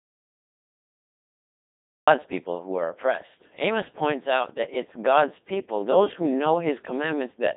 oppression God's people who are oppressed. Amos points out that it's God's people, those who know his commandments, that